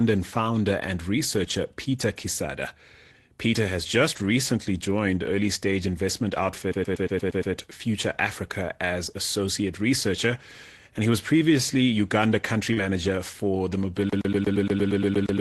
Ugandan founder and researcher Peter Kisadha. Peter has just recently joined early stage investment outfit Future Africa as associate researcher, and he was previously Uganda country manager for the mobility